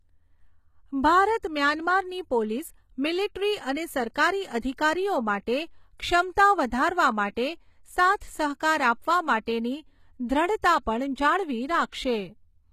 ભારત મ્યાન્મારની police, military અને સરકારી અધિકારીઓ માટે ક્ષમતા વધારવા માટે સાથસહકાર આપવા માટેની દૃઢતા પણ જાળવી રાખશે.